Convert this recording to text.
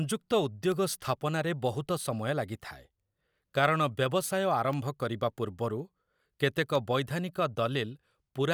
ସଂଯୁକ୍ତ ଉଦ୍ୟୋଗ ସ୍ଥାପନାରେ ବହୁତ ସମୟ ଲାଗିଥାଏ, କାରଣ ବ୍ୟବସାୟ ଆରମ୍ଭ କରିବା ପୂର୍ବରୁ କେତେକ ବୈଧାନିକ ଦଲିଲ୍ ପୁରା